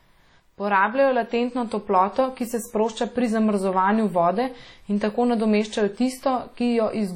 Porabljajo latentno toploto, ki se sprošča pri zmrzovanju vode, in tako nadomeščajo tisto, ki jo